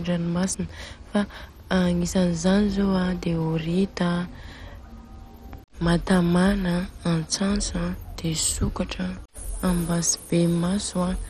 andranomasina fa agnisany zany zô an de horita an, matamana an, antsantsa an, de sokatra an, ambasy be maso a,